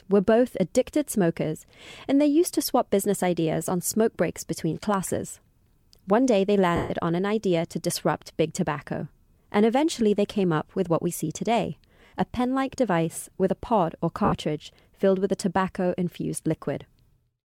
were both addicted smokers, and they used to swap business ideas on smoke breaks between classes. One day they landed on an idea to disrupt big tobacco, and eventually they came up with what we see today a pen like device with a pod or cartridge filled with a tobacco infused liquid.